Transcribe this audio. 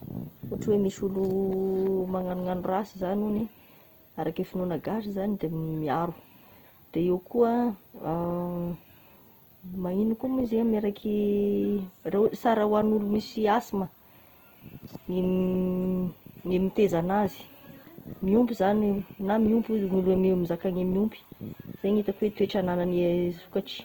ohatry oe misy olo magnanognano rasy zany hony, arake finoana gasy zany de miaro, dia io koa magnino koa moa izy e ame araiky raha ohatra sara ho an'olo misy asthme ny gne miteza anazy, miompy zany na miompy hozy gny olo e mizaka ny miompy zay ny hitako hoe toetra ananan'ny sokatra.